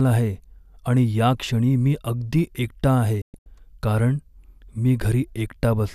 आहे आणि याक्षणी मी अगदी एकटा आहे कारण मी घरी एकटा बसलो